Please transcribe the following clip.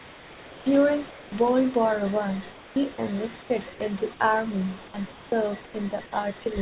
During World War One he enlisted in the Army and served in the artillery.